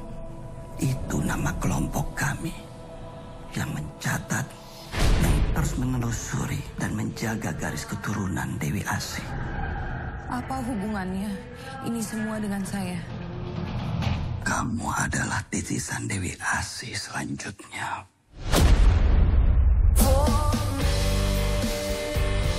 Itu nama kelompok kami. Yang mencatat, yang terus menelusuri dan menjaga garis keturunan Dewi Asih. Apa hubungannya ini semua dengan saya? Kamu adalah titisan Dewi Asih selanjutnya.